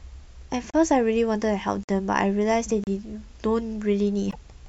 at first I really wanted to help them but I realised that they don't really need